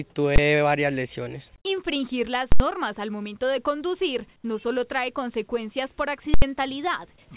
tuve varias lesiones. Infringir las normas al momento de conducir no solo trae consecuencias por accidentalidad,